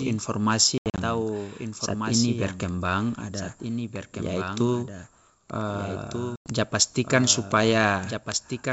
atau informasi yang saat ini berkembang ada yaitu ja pastikan supaya